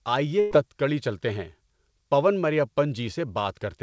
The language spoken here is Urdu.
آیئے تتکڑی چلتے ہیں، پون مریپّن جی سے بات کرتے